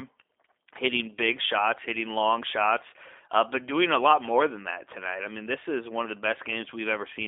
Hitting big shots, hitting long shots, uh, but doing a lot more than that tonight. I mean, this is one of the best games we've ever seen